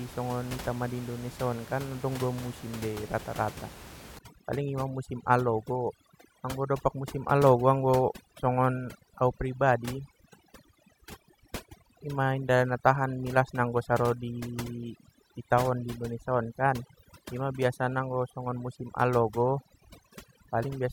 songon ita ma di indonesia on kan dung dua musim dei rata rata, paling ima musim alogo, anggo dompak musim alogo anggo songon au pribadi, ima inda na tahan milasna anggo saro di itaon di indonesia on kan, ima biasana anggo songon musim alogo, paling